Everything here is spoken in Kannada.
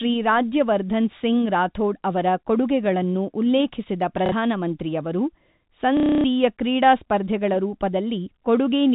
ಶ್ರೀ ರಾಜ್ಯವರ್ಧನ್ ಸಿಂಗ್ ರಾಥೋಡ್ ಅವರ ಕೊಡುಗೆಗಳನ್ನು ಉಲ್ಲೇಖಿಸಿದ ಪ್ರಧಾನಮಂತ್ರಿಯವರು, ಸಂಸದೀಯ ಕ್ರೀಡಾ ಸ್ಪರ್ಧೆಗಳ ರೂಪದಲ್ಲಿ ಕೊಡುಗೆ